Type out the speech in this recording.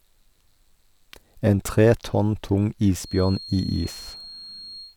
En tre tonn tung isbjørn i is.